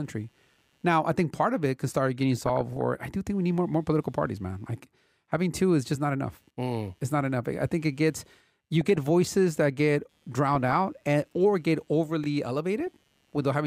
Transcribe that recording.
country. Now, I think part of it could start getting solved. For I do think we need more more political parties, man. Like having two is just not enough. Mm. It's not enough. I think it gets you get voices that get drowned out and or get overly elevated without having